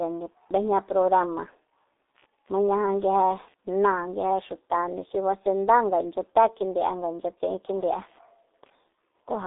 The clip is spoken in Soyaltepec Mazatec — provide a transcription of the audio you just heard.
b'ejña programa mañaja nguije náa nguije xuta xi basendá nga inchya té kjindi'e nga inchya tsi'in kjindi'e ku